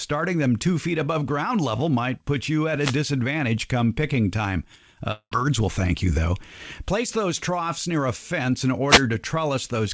starting them two feet above ground level might put you at a disadvantage come picking time. Uh, birds will thank you, though. Place those troughs near a fence in order to trellis those